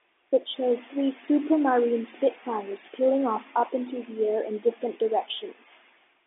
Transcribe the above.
It shows three Supermarine Spitfires peeling off up into the air in different directions.